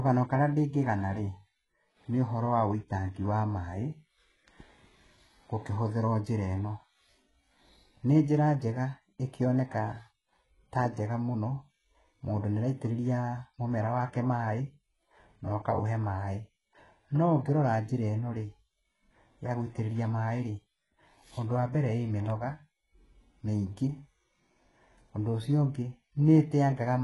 Karũgano karĩa ndingĩgana rĩ, nĩ ũhoro wa wũitangi wa maĩ gũkĩhũthĩrwo njĩra ĩno. Nĩ njĩra njega ĩkĩoneka ta njega mũno, mũndũ nĩ araitĩrĩria mũmera wake maĩ na ũkaũhe maĩ. No ũngĩrora njĩra ĩno rĩ, ya gũitĩrĩria maĩ rĩ, ũndũ wambere ĩ mĩnoga mĩingĩ, ũndũ ũcio ũngĩ nĩteangaga